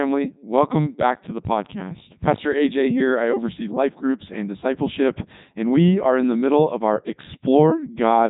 family, welcome back to the podcast. Pastor AJ here. I oversee life groups and discipleship, and we are in the middle of our Explore God